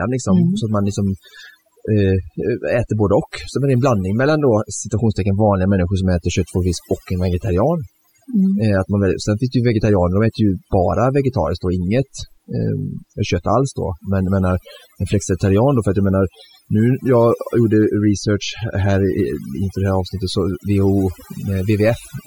liksom, mm. så att man liksom Eh, äter både och. Så det är en blandning mellan då citationstecken vanliga människor som äter kött, fisk och en vegetarian. Mm. Eh, att man, sen finns det ju vegetarianer, de äter ju bara vegetariskt och inget eh, kött alls då. Men menar, en flexitarian då, för att jag menar, nu jag gjorde research här inför det här avsnittet, så WHO, WWF,